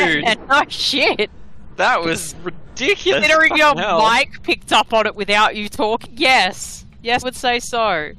yeah, no shit. That was ridiculous. Considering your hell. mic picked up on it without you talking, yes, yes, would say so.